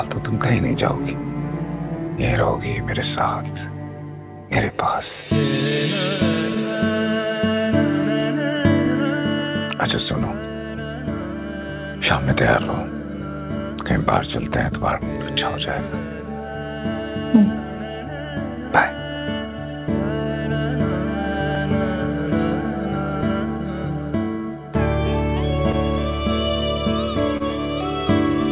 दो तुम कहीं नहीं जाओगी ये रहोगी मेरे साथ मेरे पास अच्छा सुनो शाम में तैयार रहो कहीं बाहर चलते हैं तुम्हारा मूड अच्छा हो जाएगा बाय हम्म। hmm.